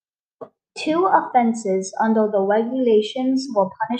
Two offences under the regulations were